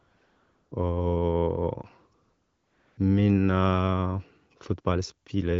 Og min